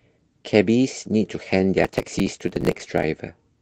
cabbies need to hand their taxis to the next driver